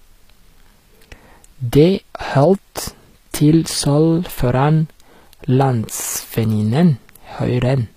Det holdt til sølv foran landsvenninnen Hui Ren.